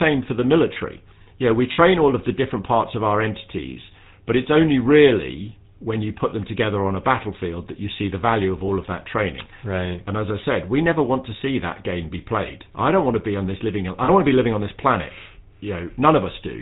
same for the military. Yeah, we train all of the different parts of our entities, but it's only really when you put them together on a battlefield that you see the value of all of that training. Right. And as I said, we never want to see that game be played. I don't want to be on this living I want to be living on this planet. You know, none of us do.